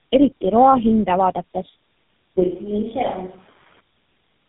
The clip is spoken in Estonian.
eriti roa hinda vaadates, kuid nii see on.